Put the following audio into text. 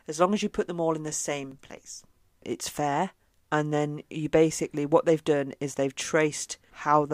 as long as you put them all in the same place. It's fair. And then you basically, what they've done is they've traced how the